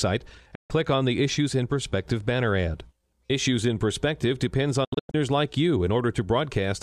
click on the Issues in Perspective banner ad. Issues in Perspective depends on listeners like you in order to broadcast